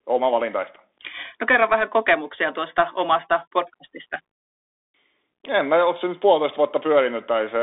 oma valintaista. No kerro vähän kokemuksia tuosta omasta podcastista. En mä, onko se nyt puolitoista vuotta pyörinyt tai se